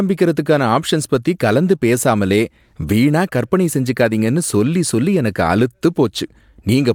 ஆரம்பிக்குறதுக்கான options பத்தி கலந்து பேசாமலே வீணா கற்பனை செஞ்சுக்காதீங்கன்னு சொல்லி சொல்லி எனக்கு அலுத்துப் போச்சு, நீங்க